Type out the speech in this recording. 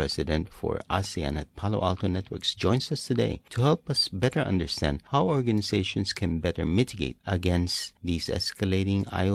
President for ASEAN at Palo Alto Networks, joins us today to help us better understand how organizations can better mitigate against these escalating